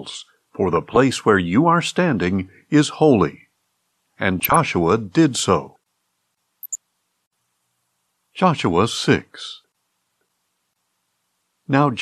for the place where you are standing is holy. And Joshua did so. Joshua 6 now